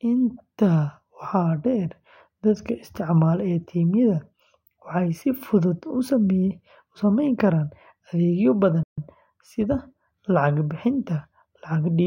Intaa waxaa dheer, dadka isticmaala ATM-yada waxay si fudud u sameyn karaan adeegyo badan sida lacag bixinta, lacag